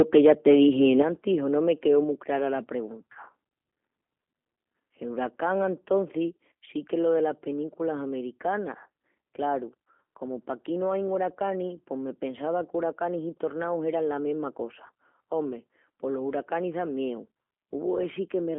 que ya te dixi enantis o no me queó mu crara la pergunta. El huracán antocis sí qu'es lo delas peníxulas almericanas. Craru, comu paquí no ain huracanis pos me pensava que huracanis i tornaus eran la mesma cosa. Ome, pos los huracanis dan mieu. Uvu essi que me